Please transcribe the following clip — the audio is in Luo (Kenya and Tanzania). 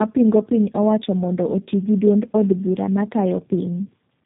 pingo piny owacho mondo oti gi duond od ura matayo piny.